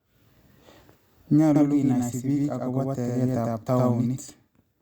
Nyalu kenaisi biik akobo tegeetab tawuniit